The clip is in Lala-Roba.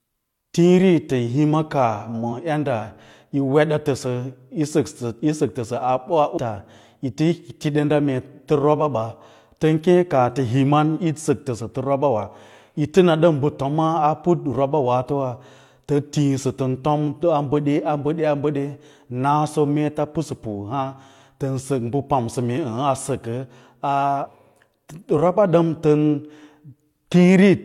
Tii r itan hima kkah yi weda təsə mba nyi sak təsə a boots yita ti danda mee ta roba sa tan kee ta himan yisak təsə ta roba wa, yita na ɗam baba tomaa a putwaato robawa tə thisa tan tima bədee-a bəde naso meets pnsapuwa tan sak ba pawa aa a sako roba tamtam tiiri